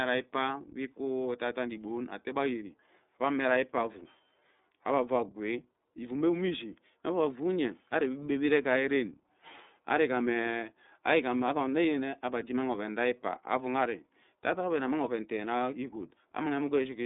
rai ipa we kwu ke edaiden igbon ete ebe ayene ebe ame vai ipa avu ebe avu agwe, ivuu me gbum ishi ebe avu nye ari ibe we eree gairen eri gham eee ari gham ge adon nneyene ebe agi amang oven vai ipa avune ari edaiden ebe anamang oven deene igot amang emuke shigi